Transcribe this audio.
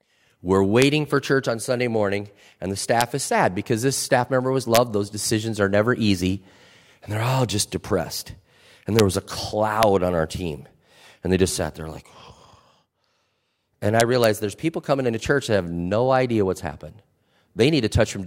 We're waiting for church on Sunday morning, and the staff is sad because this staff member was loved. Those decisions are never easy, and they're all just depressed. And there was a cloud on our team, and they just sat there like, and I realized there's people coming into church that have no idea what's happened. They need to touch from,